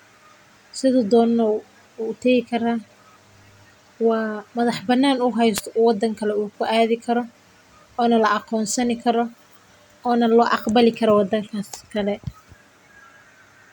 sithi dono ayu utagi karaa woxo la aqonsan yahay waxaa laga aqbali karaa wadankas kale.